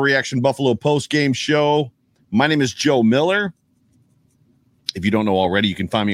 Overreaction Buffalo post game show. My name is Joe Miller. If you don't know already, you can find me